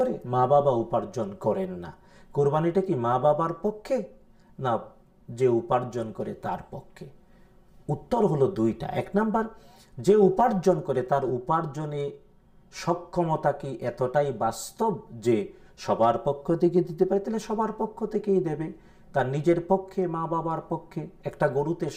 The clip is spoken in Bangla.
করে মা বাবা উপার্জন করেন না কোরবানিটা কি মা বাবার পক্ষে না যে উপার্জন করে তার পক্ষে উত্তর হলো দুইটা এক নাম্বার যে উপার্জন করে তার উপার্জনে সক্ষমতা কি এতটাই বাস্তব যে সবার পক্ষ থেকে দিতে পারে তাহলে সবার পক্ষ থেকেই দেবে তার নিজের পক্ষে মা বাবার পক্ষে একটা গরুতে